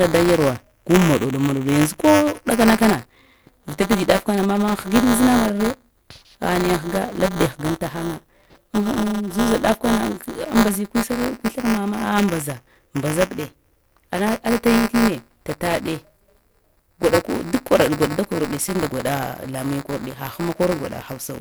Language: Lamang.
dan yarwa gu mɗoɗo maɗoɗ yanzu ko ɗakana kana vita dadi dafa kana mama aŋ-hgəi uzina maɗ-ree anne aŋhga labɗə hgan tahan aŋh-ŋ zuza daf kana ammbazi kwisla kwisla mama aah ammabaza mbazab ɗa anah atatayin immo tata ɗe gwada da kor ɗe gwaɗa da korɗ sai da gwaɗa laman kor de ha hna kor gwada hausawo.